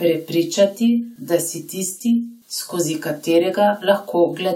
Prepričati, da si tisti, skozi katerega lahko